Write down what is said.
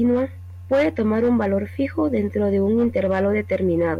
puede tomar un valor fijo dentro de un intervalo determinado.